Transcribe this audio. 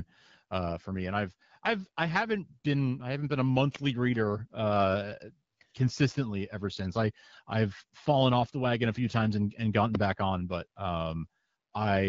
uh for me and i've i've i haven't been i haven't been a monthly reader uh consistently ever since i i've fallen off the wagon a few times and, and gotten back on but um I